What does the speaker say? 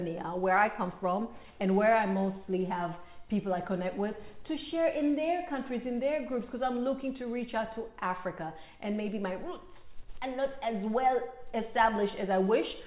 where I come from, and where I mostly have people I connect with to share in their countries, in their groups, because I'm looking to reach out to Africa and maybe my roots and not as well established as I wish,